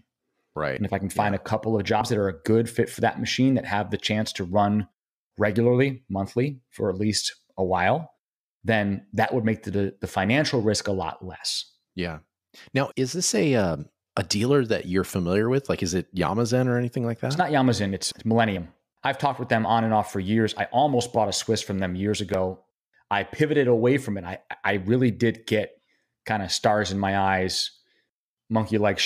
Right. And if I can find yeah. a couple of jobs that are a good fit for that machine that have the chance to run regularly, monthly for at least a while, then that would make the, the financial risk a lot less. Yeah. Now, is this a, um, a dealer that you're familiar with? Like, is it Yamazen or anything like that? It's not Yamazen. It's Millennium. I've talked with them on and off for years. I almost bought a Swiss from them years ago. I pivoted away from it. I, I really did get kind of stars in my eyes, monkey like